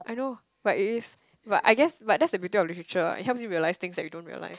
I know but it is but I guess but that is the beauty of literature lah it helps you realize things that you don't realize